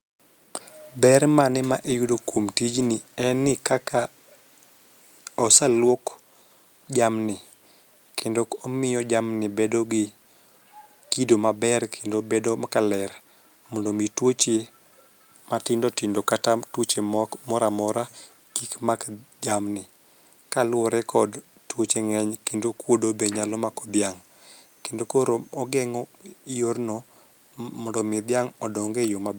Ber mane ma iyudo kuom tijni en ni kaka oseluok jamni kendo omiyo jamni bedo gi kido maber kendo bedo ka ler mondo mi tuoche matindotindo kata tuoche moko moramora kik mak jamni. Kaluwore kod tuoche ng'eny ekndo okuodo be nyalo mako dhiang' kendo koro ogeng'o yorno mo mondo mi dhiang' odong e yoo